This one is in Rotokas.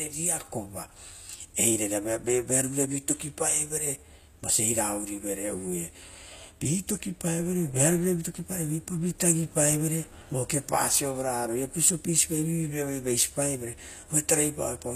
nakova, eira iria vearopievira vitoki pavere vosi a eina ourivere ra vearopievira vi tokipaeve vi tavi peisivi vaivaisipaevere, ari tarai paeopao